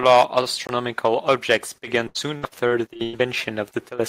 astronomical objects began soon after the invention of the